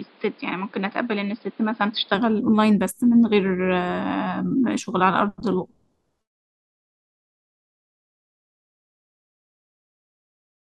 للست يعني ممكن أتقبل إن الست مثلا تشتغل أونلاين بس من غير آه، شغل على أرض الواقع